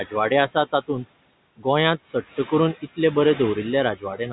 राजवाडे आसा तातूंत, गोंयांत सट्ट करून इतले बरे दवरिल्ले राजवाडे ना.